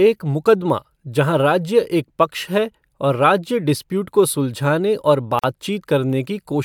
एक मुक़दमा जहाँ राज्य एक पक्ष है और राज्य डिसप्युट को सुलझाने और बातचीत करने की